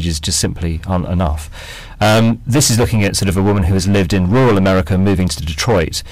wages just simply aren't enough. Um, this is looking at sort of a woman who has lived in rural America, moving to Detroit,